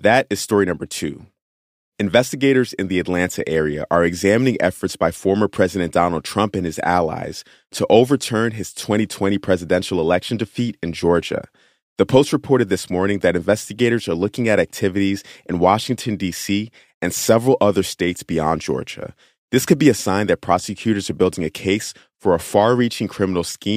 That is story number two. Investigators in the Atlanta area are examining efforts by former President Donald Trump and his allies to overturn his 2020 presidential election defeat in Georgia. The Post reported this morning that investigators are looking at activities in Washington, D.C., and several other states beyond Georgia. This could be a sign that prosecutors are building a case for a far reaching criminal scheme